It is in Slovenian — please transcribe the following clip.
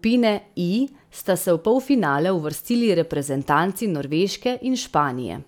skupine I sta se v polfinale uvrstili reprezentanci Norveške in Španije.